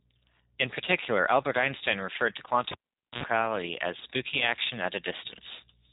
In particular, Albert Einstein referred to quantum nonlocality as "spooky action at a distance".